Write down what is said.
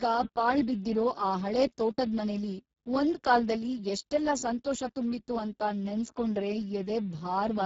ಪಾಳ್ಬಿದ್ದಿರೋ ಆ ಹಳೇ ತೋಟದ್ಮನೆಲಿ ಒಂದ್ ಕಾಲ್ದಲ್ಲಿ ಎಷ್ಟೆಲ್ಲ ಸಂತೋಷ ತುಂಬಿತ್ತು ಅಂತ ನೆನ್ಸ್ಕೊಂಡ್ರೆ ಎದೆ ಭಾರವಾಗತ್ತೆ.